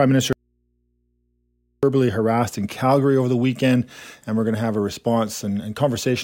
Minister verbally harassed in Calgary over the weekend, and we're going to have a response and, and conversation